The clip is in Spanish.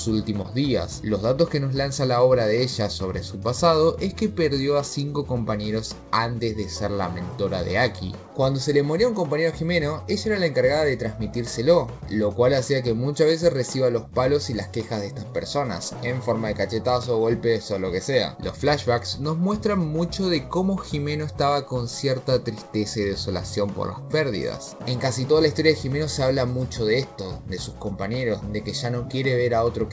últimos días. Los datos que nos lanza la obra de ella sobre su pasado es que perdió a cinco compañeros antes de ser la mentora de Aki. Cuando se le moría un compañero Jimeno, ella era la encargada de transmitírselo, lo cual hacía que muchas veces reciba los palos y las quejas de estas personas, en forma de cachetazo, golpes o lo que sea. Los flashbacks nos muestran mucho de cómo Jimeno estaba con cierta tristeza y desolación por las pérdidas. En casi toda la historia de Jimeno se habla mucho de esto, de sus compañeros, de que ya no quiere ver a otro que